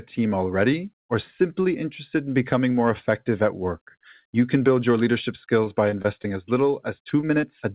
team already or simply interested in becoming more effective at work, you can build your leadership skills by investing as little as two minutes a